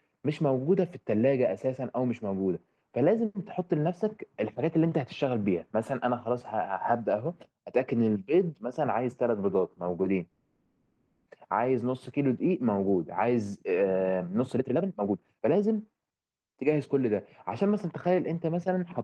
مش موجوده في التلاجة اساسا او مش موجوده فلازم تحط لنفسك الحاجات اللي انت هتشتغل بيها مثلا انا خلاص ه- هبدا اهو اتاكد ان البيض مثلا عايز ثلاث بيضات موجودين عايز نص كيلو دقيق موجود عايز آه، نص لتر لبن موجود فلازم تجهز كل ده عشان مثلا تخيل انت مثلا